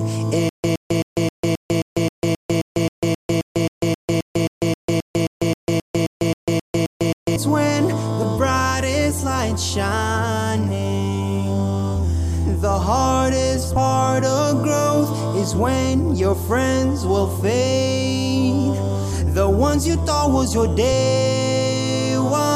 is when the brightest light's shining. The hardest part of growth is when your friends will fade. The ones you thought was your day once,